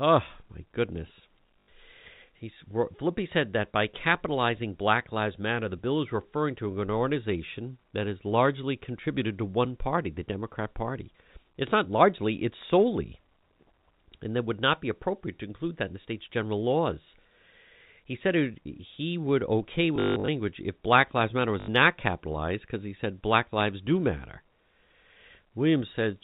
Oh, my goodness. He's, Filippi said that by capitalizing Black Lives Matter, the bill is referring to an organization that has largely contributed to one party, the Democrat Party. It's not largely, it's solely. And that would not be appropriate to include that in the state's general laws he said he would okay with the language if Black Lives Matter was not capitalized because he said Black Lives do matter. Williams said